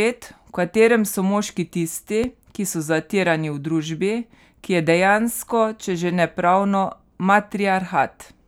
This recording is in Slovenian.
svet, v katerem so moški tisti, ki so zatirani v družbi, ki je dejansko, če že ne pravno matriarhat.